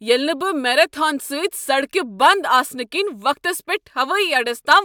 ییٚلہ نہٕ بہٕ میراتھن سۭتۍ سڑکہٕ بنٛد آسنہٕ کنۍ وقتس پیٹھ ہوٲیی اڈس تام